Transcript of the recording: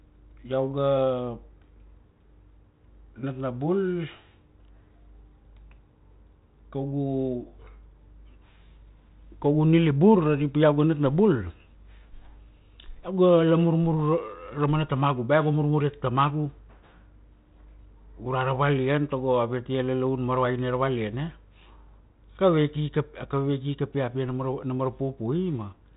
Iau ga nat na bul, kaugu nilibur ari pi iau ga nat na bul, iau ga ala murmur ra mana tamagu, ba iau ga murmur iat tamagu, ura ravalian, tago ave tia lalaun maravai ania ravalian eh, kaveve ikika piapia na maro, na maro ra pupui ma